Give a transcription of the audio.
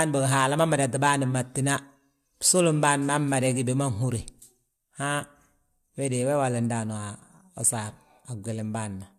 bógi Haala ma madti bâan mattina, bsulu bâmaa mmada gí bima nhúre; Han we de, we wali ndaani asaar a gwilim bâan ma,